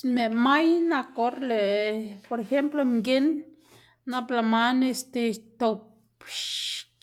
mëꞌ may nak or lëꞌ por ejemplo mginn nap lëꞌ man este xtop